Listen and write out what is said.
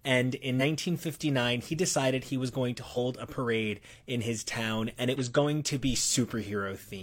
and in 1959, he decided he was going to hold a parade in his town and it was going to be superhero themed.